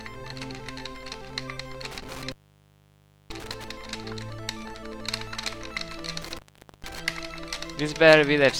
This better be the